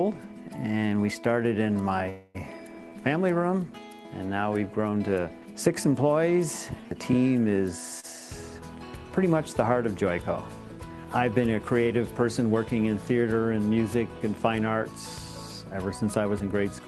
and we started in my family room and now we've grown to six employees. The team is pretty much the heart of Joyco. I've been a creative person working in theater and music and fine arts ever since I was in grade